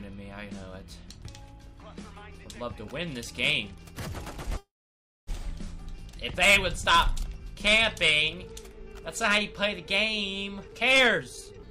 at me, I know it. Would love to win this game. If they would stop camping, that's not how you play the game. Who cares?